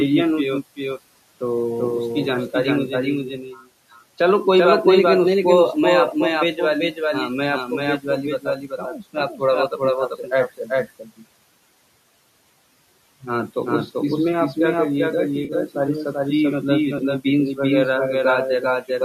हूँ क्योंकि तो उसकी जानकारी मुझे नहीं है हाँ चलो कोई बात नहीं लेकिन उसको मैं आपको वेज वाली हाँ मैं आपको वेज वाली बता देता हूँ उसमें आप थोड़ा बहुत अपने हिसाब से ऐड कर दीजिए हाँ तो उस इसमें आप क्या करिएगा कि जो है सारी सब्जी मतलब जितनी बीन्स वगैरह है गाजर है